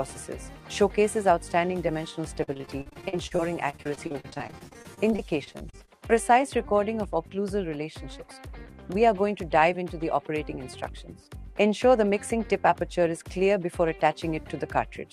processes. Showcases outstanding dimensional stability, ensuring accuracy over time. Indications precise recording of occlusal relationships. We are going to dive into the operating instructions. Ensure the mixing tip aperture is clear before attaching it to the cartridge.